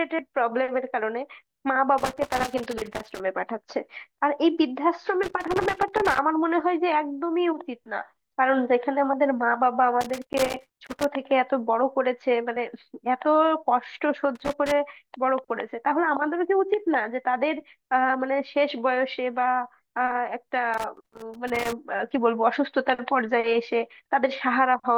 related প্রবলেমের কারণে মা বাবাকে তারা কিন্তু বৃদ্ধাশ্রমে পাঠাচ্ছে আর এই বৃদ্ধাশ্রমে পাঠানোর ব্যাপারটা না আমার মনে হয় যে একদমই উচিত না কারণ যেখানে আমাদের মা বাবা আমাদেরকে ছোট থেকে এত বড় করেছে মানে এত কষ্ট সহ্য করে বড় করেছে তাহলে আমাদেরও কি উচিত না যে তাদের আহ মানে শেষ বয়সে বা আহ একটা উম, মানে আহ, কি বলবো অসুস্থতার পর্যায়ে এসে তাদের সাহারা হওয়া